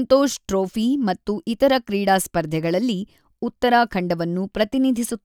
Santosh trophy ಮತ್ತು ಇತರ ಕ್ರೀಡಾಸ್ಪರ್ಧೆಗಳಲ್ಲಿ ಉತ್ತರಾಖಂಡವನ್ನು ಪ್ರತಿನಿಧಿಸುತ್ತದೆ.